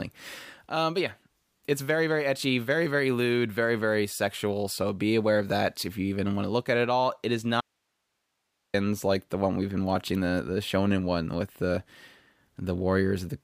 Um, but yeah, it's very very ecchi, very very lewd, very very sexual. So be aware of that if you even want to look at it all. It is not Sins like the one we've been watching, the the Shonen one with the the warriors of the